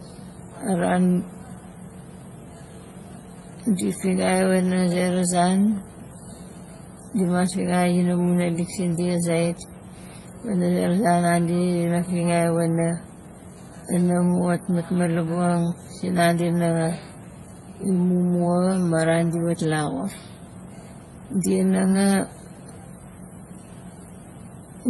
a ran di fingai wana zera zan dimas fingai wana mu naalik sindia zait wana zera zan nandi dina fingai wana wana mu wat matmalabuk ang sinandia nanga imumua ma ran di wat laxur dia nanga